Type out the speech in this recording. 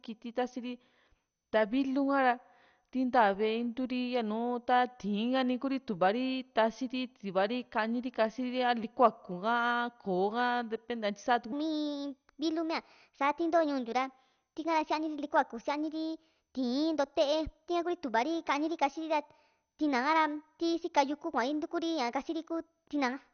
kiti tasi ri ta vilu ka ra tii nta´a ve´e inturi yanu ta ti´in ka nu Kuri tuva ri tasi ri tuva ri kani ri kasiri a likuaku ha a koo ha a depende intyi sa´a tuu mii iin vilu mia sati ntoo ñuu ntiu ra tika ra sia´ni ri likuaku sia´ni ri ti´in nto´tee tika ku´ri tu´va ri kani ri kasi ri ra tina ka ra tii sika yuku kuaa ntuuku ri ña kasii ri ku tina a